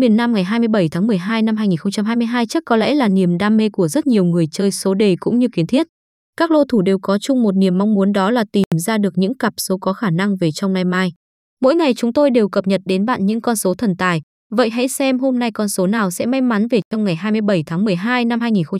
miền Nam ngày 27 tháng 12 năm 2022 chắc có lẽ là niềm đam mê của rất nhiều người chơi số đề cũng như kiến thiết. Các lô thủ đều có chung một niềm mong muốn đó là tìm ra được những cặp số có khả năng về trong nay mai. Mỗi ngày chúng tôi đều cập nhật đến bạn những con số thần tài. Vậy hãy xem hôm nay con số nào sẽ may mắn về trong ngày 27 tháng 12 năm